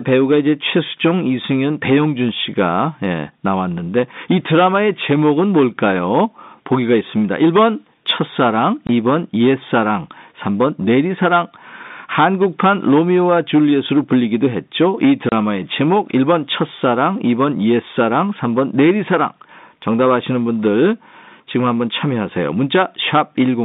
배우가 이제 최수종, 이승현, 배용준 씨가 예, 나왔는데 이 드라마의 제목은 뭘까요? 보기가 있습니다. 1번 첫사랑, 2번 옛사랑, 3번 내리사랑. 한국판 로미오와 줄리엣으로 불리기도 했죠. 이 드라마의 제목 1번 첫사랑, 2번 옛사랑, 3번 내리사랑. 정답 아시는 분들 지금 한번 참여하세요. 문자 샵 1061,